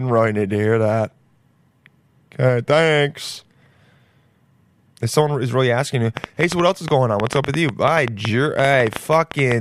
really need to hear that. Okay, thanks. If someone is really asking you, hey, so what else is going on? What's up with you? I jer- I fucking